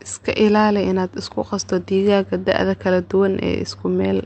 Iska ilaali inaad isku qasto digaagga da'aha kala duwan ee isku meel.